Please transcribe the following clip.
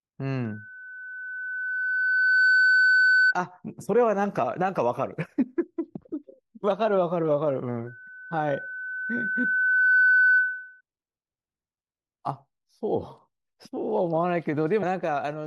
うんあ、それはなんか、なんかわかる。わかるわかるわかる。うん。はい。あ、そう。そうは思わないけど、でもなんか、あの、